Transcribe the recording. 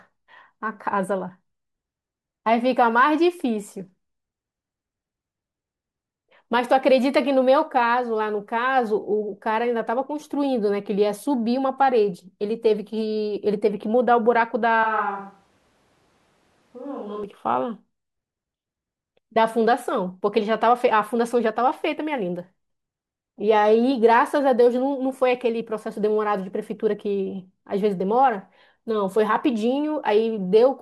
a, a casa lá. Aí fica mais difícil. Mas tu acredita que no meu caso, lá no caso, o cara ainda estava construindo, né? Que ele ia subir uma parede. Ele teve que, ele teve que mudar o buraco da Como é o nome que fala? da fundação, porque ele já estava a fundação já estava feita, minha linda. E aí, graças a Deus, não, não foi aquele processo demorado de prefeitura que às vezes demora. Não, foi rapidinho, aí deu